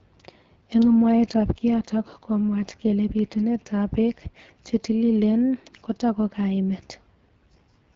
Eng mwaet ab kiyotok komwaat kele bitunet ab bek chetililen kotako kaimet.